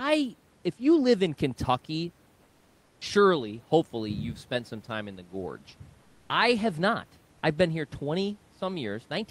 I if you live in Kentucky, surely, hopefully, you've spent some time in the gorge. I have not. I've been here 20 some years.